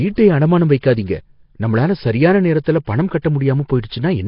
வீட்டை அடமானம் வைக்காதீங்க. நம்மளால சரியான நேரத்துல பணம் கட்ட முடியாம போயிடுச்சுன்னா